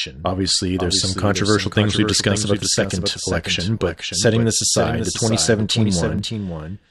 election. Obviously, there's some controversial things we've discussed about the second election, but setting this aside, the 2017 one,